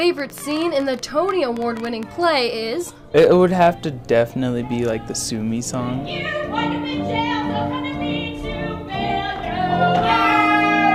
favorite scene in the Tony Award-winning play is it would have to definitely be like the Sue Me song. it's